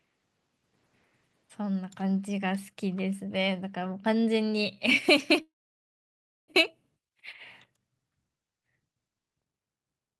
そんな感じが好きですね。だからもう完全に